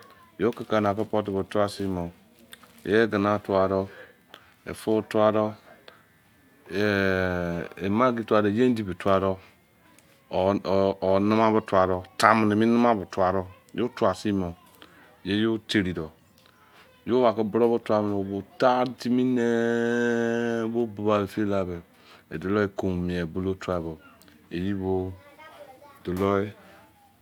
yo keke na ake pot bo tua sin boh ye egina tua doh e fou tua doh e maggi tua doh ye endi tua doh or nama beh tua doh tanmu nimi nama be tua doh yo tua sin boh yo teri doh yo owa ke buro bo tua weri obo dan timi neh bo buba me efie lai be e doloh koun mie bulu otua doh eyi bo doloh